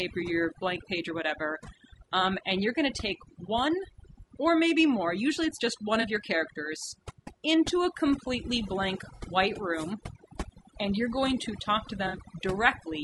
paper, your blank page or whatever, um, and you're going to take one or maybe more. Usually it's just one of your characters into a completely blank white room and you're going to talk to them directly